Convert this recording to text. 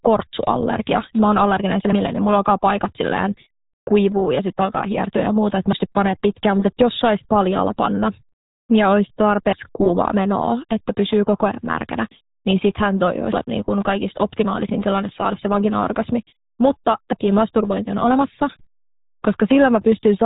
kortsuallergia, mä oon allerginen sille kumille, niin mulla alkaa paikat silleen kuivuu ja sitten alkaa hiertyä ja muuta, että mä pysty panemaan pitkään, mutta jos saisi paljalla panna ja olisi tarpeeksi kuumaa menoa, että pysyy koko ajan märkänä, niin sittenhän toi olisi mulle niin kuin kaikista optimaalisin tilanne saada se vaginaorgasmi. Mutta tämän takia masturbointi on olemassa, koska sillä mä pystyn